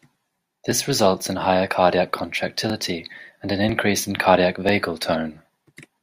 This results in higher cardiac contractility and an increase in cardiac vagal tone.